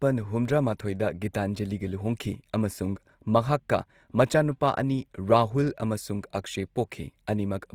ꯍꯨꯝꯗ꯭ꯔꯥ ꯃꯥꯊꯣꯏꯗ ꯒꯤꯇꯥꯟꯖꯂꯤꯒ ꯂꯨꯍꯣꯡꯈꯤ ꯑꯃꯁꯨꯡ ꯃꯍꯥꯛꯀ ꯃꯆꯥꯅꯨꯄꯥ ꯑꯅꯤ, ꯔꯥꯍꯨꯜ ꯑꯃꯁꯨꯡ ꯑꯛꯁꯌ, ꯄꯣꯛꯈꯤ ꯑꯅꯤꯃꯛ